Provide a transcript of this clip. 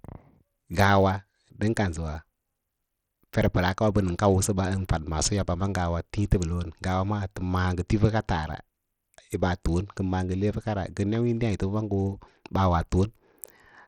ngawa dən kansəwa fer pəraa wa akayi maaso, amma ngawa titi təblon maá ngə ti bəka tara ɓaa fon ngə maa ngə te ɓəkara ngən neu intíí yaage bâa waa foom